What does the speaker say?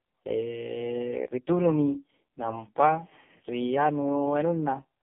ritunu'nu mi nampa riyanu anu'na